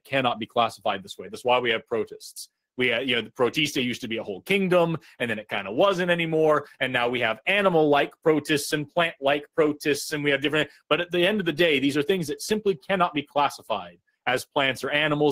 cannot be classified this way. That's why we have protists we had, you know, the protista used to be a whole kingdom and then it kind of wasn't anymore. And now we have animal like protists and plant like protists and we have different, but at the end of the day, these are things that simply cannot be classified as plants or animals.